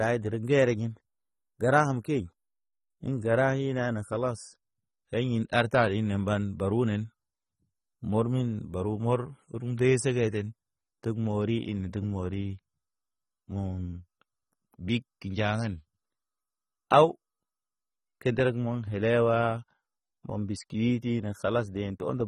geri ŋgeriŋ gin, gəra am key. Ḭ gəra ina na kalas, daƴ in ar ta ɗen nə mban barunen. Mɔrmin baru mɔr, bur nde sege den teg mɔri in teg mɔri. Mɔŋ, big kinja hən, aw. Kedere ge mɔn helewa, mon biskuyiti na kalas de ɔnto